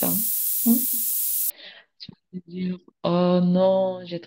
ça. Hmm. Tu peux te dire, oh non, j'ai